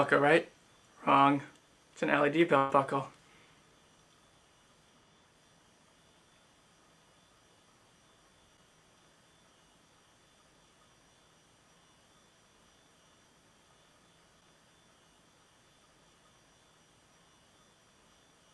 buckle, right? Wrong. It's an LED belt buckle.